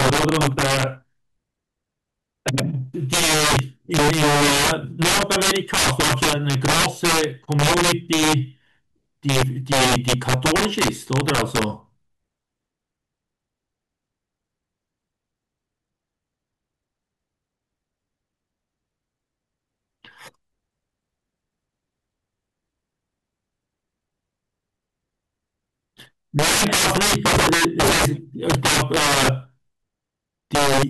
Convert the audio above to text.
oder? Und äh, die in, in äh, Nordamerika hast du auch hier eine große Community, die, die, die katholisch ist, oder? Also, nein, das nicht. Also, es ist, ich glaube, die,